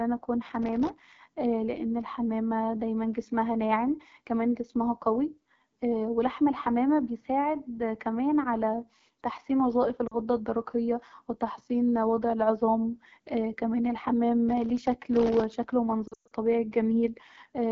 انا اكون حمامه لأن الحمامه جسمها ناعم جدا كمان جسمها قوي ولحم الحمامه ببساعد كمان علي تحسين وظائف الجسم وتحسين وظائف الغده الدرقيه وتحسين مواضع العظام وكمان الحمام ليه شكله ومنظره الطبيعي الجميل